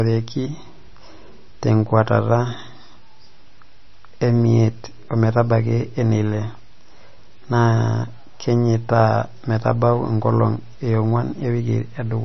tenkuatata emiet ometabaki eneile naakenyitay metabau enkolong e nguan ewiki tedekenya.